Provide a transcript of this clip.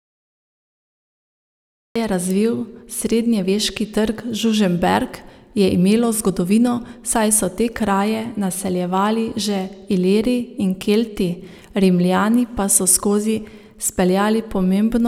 je razvil srednjeveški trg Žužemberk, je imelo zgodovino, saj so te kraje naseljevali že Iliri in Kelti, Rimljani pa so skozi speljali pomembno